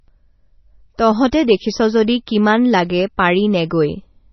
তহঁতে দেখিছ যদি কিমান লাগে পাৰি নেগৈ